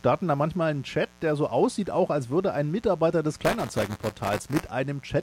starten da manchmal einen Chat, der so aussieht, auch als würde ein Mitarbeiter des Kleinanzeigenportals mit einem